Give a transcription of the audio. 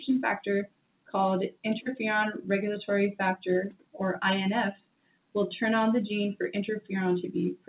factor called interferon regulatory factor, or INF, will turn on the gene for interferon to be